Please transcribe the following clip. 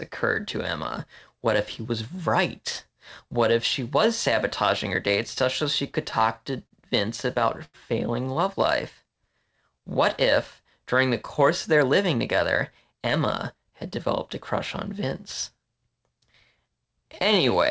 occurred to Emma. What if he was right? What if she was sabotaging her dates just so she could talk to Vince about her failing love life? What if, during the course of their living together, Emma had developed a crush on Vince? Anyway,